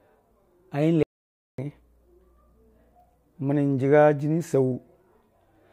n'lerang məni n'jəga jənii sau